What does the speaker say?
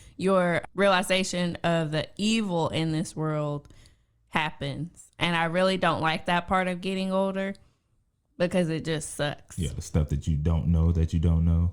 your realization of the evil in this world happens. And I really don't like that part of getting older because it just sucks. Yeah, the stuff that you don't know that you don't know.